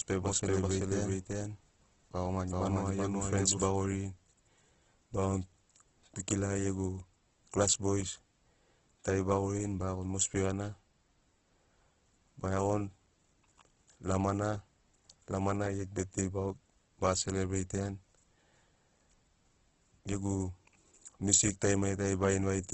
mosbi ai ba selebreitiani ba iagomani vanugai gegu frens ba goririni ba iagoni kwikilai gegu klas bois tari ba goririni ba iagoni mosbi gana baga iagoni lamana, lamanai gegu betdei ba selebreitiani. Gegu miusik tarima tari ba invaitirini